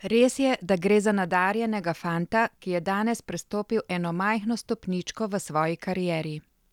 Res je, da gre za nadarjenega fanta, ki je danes prestopil eno majhno stopničko v svoji karieri.